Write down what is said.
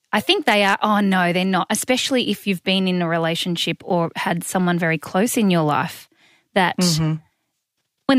I think they are, oh no, they're not, especially if you've been in a relationship or had someone very close in your life that mm-hmm. when